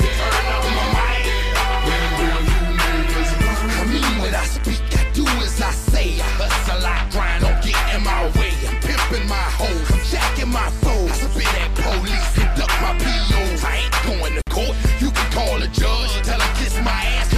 in my soul. Spit at police, conduct my POs. I ain't going to court. You can call a judge, tell him kiss my ass,